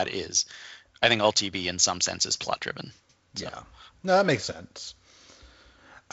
is. I think all TV in some sense is plot driven. Yeah. No, that makes sense.